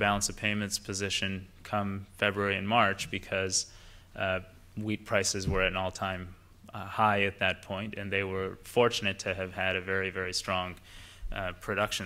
balance of payments position come February and March because uh, wheat prices were at an all-time uh, high at that point, and they were fortunate to have had a very, very strong uh, production